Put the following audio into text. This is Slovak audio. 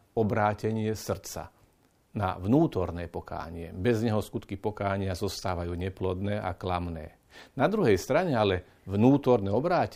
obrátenie srdca – na vnútorné pokánie. Bez neho skutky pokánia zostávajú neplodné a klamné. Na druhej strane ale vnútorné obrátenie